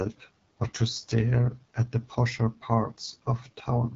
but to stare at the posher parts of town.